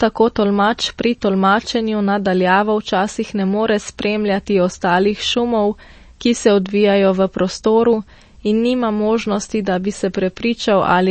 tako tolmač pri tolmačenju na daljavo včasih ne more spremljati ostalih šumov, ki se odvijajo v prostoru, in nima možnosti, da bi se prepričal, ali